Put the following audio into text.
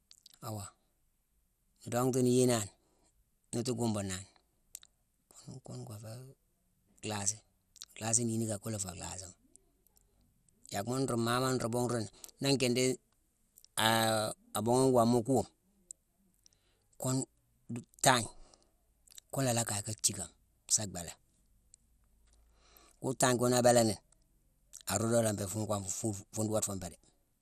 awaa. Nu donghtu, nu yéyenani, nu tu kumbuna ni. Ghune goo féé nlhaasi. Lhaasi niini kane, kuna féé nlaasima. yackma nruu maamone nruu buughunruni, niin nkindé abuughune woma kuume, kune-du-tangne. Kuna a la kaye ka jickame sa bhéélé. Kune tangne kune a béélani ni, a rodé la mbééghine fune gwonfu- fu- fu- fune doode fune mbéé dé.